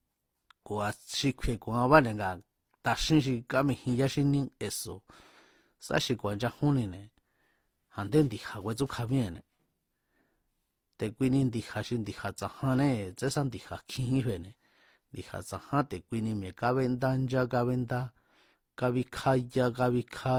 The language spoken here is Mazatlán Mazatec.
kua̱ xi kju̱i̱ ku̱a̱anbáne̱ ngaa̱ taxín xi kámijin yá xíníé eso̱ sá xi ku̱a̱nchajúnnine̱ a̱ndé ndi̱ja̱ ku̱e̱tsúkja míée̱ne̱ te̱ kuini ndi̱ja̱ xi ndi̱ja̱ tsa̱jánnée̱ tsensá ndi̱ja̱ kjinjín fene̱, ndi̱ja̱ tsa̱ján te̱kuini mi̱e̱ kábendá ncha kábéndá kábíkjá yá kábíkjá,